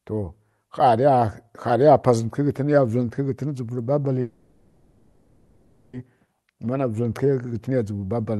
to kha riya pazǝntǝghǝ ghǝntǝn riya vǝlintǝghǝ ghǝtǝni dzuvirǝ babali mana vǝlǝntǝghǝ ghǝntǝnya dzuvǝri babali